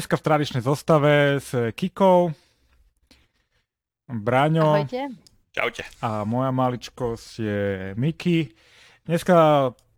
Dneska v tradičnej zostave s Kikou, Braňo Ahojte. a moja maličkosť je Miki. Dneska